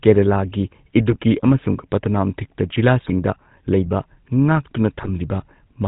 ꯀꯦꯔꯂꯥꯒꯤ ꯏꯗꯨꯛꯀꯤ ꯑꯃꯁꯨꯡ ꯄꯊꯅꯥꯝꯊꯤꯠꯇ ꯖꯤꯂꯥꯁꯤꯡꯗ ꯂꯩꯕ ꯉꯥꯛꯇꯨꯅ ꯊꯝꯂꯤꯕ